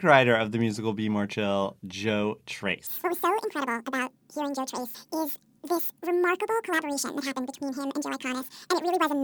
writer of the musical Be More Chill, Joe Tracz. What was so incredible about hearing Joe Tracz is this remarkable collaboration that happened between him and Joe Iconis. And it really was a